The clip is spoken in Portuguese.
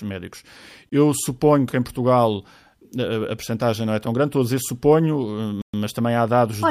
médicos. Eu suponho que em Portugal eh, a, a percentagem não é tão grande, estou a dizer suponho, mas também há dados Olha,